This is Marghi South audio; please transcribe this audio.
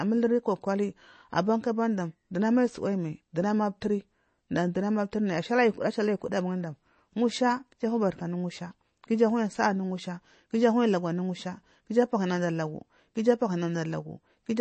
amuluri kukuli abau ku ban dam dunama ayi suwa ayi mai naya ashiri achali ayukudu achal ayuhudu ba ngusha iju afubarka anu ngusha ku iju anayi sa’a anu ngusha ku ija anayi lagu anu ngusha ku iju apahuna da lagu ku ija apahuna da lagu